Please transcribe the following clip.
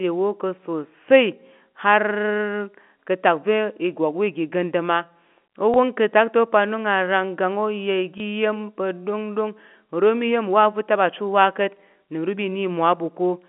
wo pa̱ sosai har ìgwak wo igi gandama o wong ka̱ tak ta o ranggang o ya igi iya̱m pa̱ ɗongɗong nro ma iya̱m nwa va nu ta ba chit u wa ka̱t, unəm i ɓi na imwa a ɓu ko